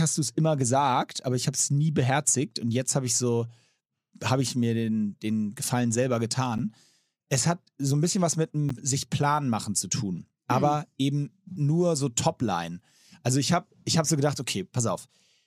hast du es immer gesagt, aber ich habe es nie beherzigt und jetzt habe ich so, habe ich mir den, den Gefallen selber getan. Es hat so ein bisschen was mit einem sich Plan machen zu tun, mhm. aber eben nur so Topline. Also ich habe ich hab so gedacht, okay, pass auf,